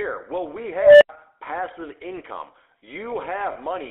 here? Well, we have passive income. You have money